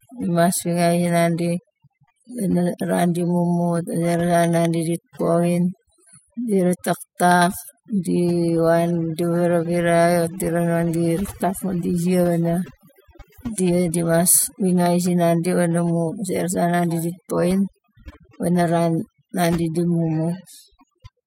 dimas fingai zinandi wana ran di mumut a zera zan nandi dit poxin, di rataktak, di wan di varavirai tira non di raktak ma di ziar wana dia dimas wingai zinandi wana mu zera zan nandi dit poxin wana ran nandi di mumut